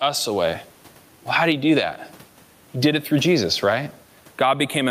us a way. Well, how did he do that? He did it through Jesus, right? God became a